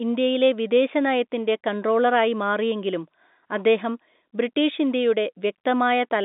ഇന്ത്യയിലെ വിദേശനയത്തിന്റെ കൺട്രോളറായി മാറിയെങ്കിലും, അദ്ദേഹം ബ്രിട്ടീഷ് ഇന്ത്യയുടെ വ്യക്തമായ